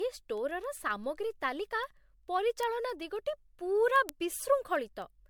ଷ୍ଟୋରର ସାମଗ୍ରୀ ତାଲିକା ପରିଚାଳନା ଦିଗଟି ପୂରା ବିଶୃଙ୍ଖଳିତ।